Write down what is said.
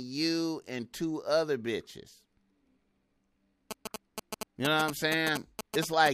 you and two other bitches. You know what I'm saying? It's like